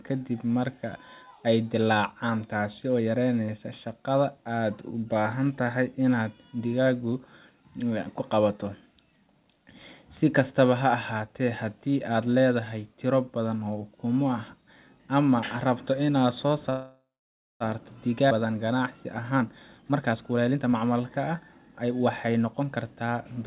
ka dib marka ay dilaacaan, taasoo yareyneysa shaqada aad u baahan tahay inaad adigu qabato. Si kastaba ha ahaatee, haddii aad leedahay tiro badan oo ukumo ah ama aad rabto inaad soo saarto digaag badan ganacsi ahaan, markaas kulaylinta macmalka ah waxay noqon kartaa